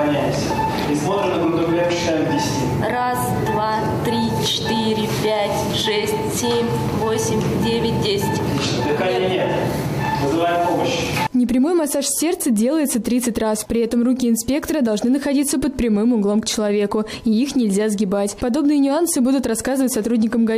наклоняемся. И смотрим друг друга, я считаю 10. Раз, два, три, четыре, пять, шесть, семь, восемь, девять, десять. Дыхания нет. нет. Вызываем помощь. Непрямой массаж сердца делается 30 раз. При этом руки инспектора должны находиться под прямым углом к человеку, и их нельзя сгибать. Подобные нюансы будут рассказывать сотрудникам ГАИ